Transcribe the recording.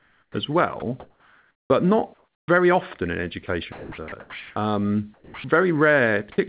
as well, but not very often in education research. Um, very rare, particularly